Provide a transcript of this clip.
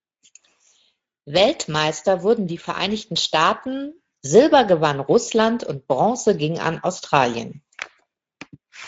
Weltmeister wurden die Vereinigten Staaten, Silber gewann Russland und Bronze ging an Australien.